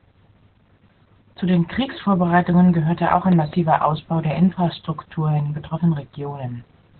Zu den Kriegsvorbereitungen gehörte auch ein massiver Ausbau der Infrastruktur in den betroffenen Regionen.